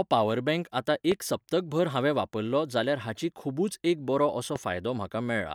Power bank आतां एक सपत्क भर हांवें वापरलो जाल्यार हाची खुबूच एक बरो असो फायदो म्हाका मेळ्ळा.